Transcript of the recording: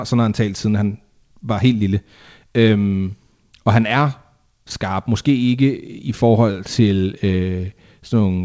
sådan har han talt, siden han var helt lille. Øhm, og han er skarp, måske ikke i forhold til øh, sådan nogle